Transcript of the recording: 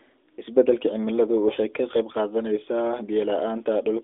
Isbeddelka cimiladu waxay ka qayb qaadanaysaa biyo-la'aanta dhulka